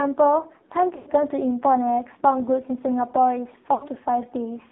example time taken to import and export goods in Singapore is four to five days